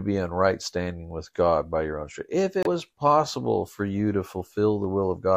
be in right standing with God by your own strength, if it was possible for you to fulfill the will of God